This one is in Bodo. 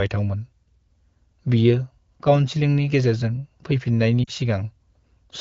बायथावमोन। बियो काउनसेलिंनि गेजेरजों फैफिन्नायनि सिगां